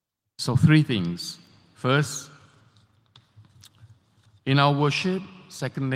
So, three things. First, in our worship, secondly,